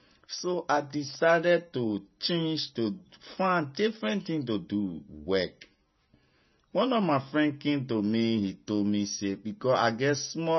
so I decided to change to find different thing to do work, one nor my friend came to me he told me say becor I get small